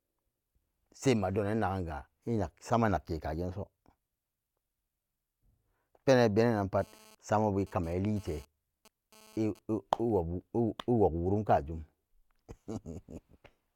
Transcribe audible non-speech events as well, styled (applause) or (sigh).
semadonao nagan'ga sama nak'ke kagenso penan ibeni nan pat samabu i'kamen iliete i'wok worumka jum (laughs)